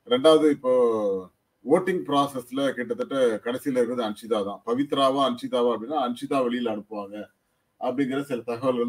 ரெண்டாவது இப்போ ஓட்டிங் ப்ராசஸ்ல கிட்டத்தட்ட கடைசியில் இருக்கிறது அன்ஷிதா தான் பவித்ராவா அன்ஷிதாவா அப்படின்னா அன்ஷிதா வெளியில் அனுப்புவாங்க அப்படிங்கிற சில தகவல்கள்